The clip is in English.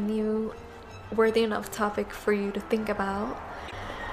new worthy enough topic for you to think about,